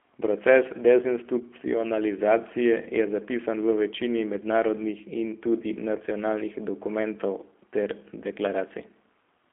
Proces dezinstitucionalizacije je zapisan v večini mednarodnih in tudi nacionalnih dokumentov ter deklaracij.